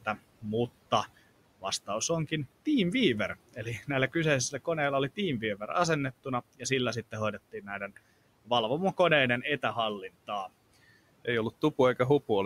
mutta Vastaus onkin Weaver. eli näillä kyseisillä koneilla oli Weaver asennettuna ja sillä sitten hoidettiin näiden valvomukoneiden etähallintaa. Ei ollut tupu eikä hupu,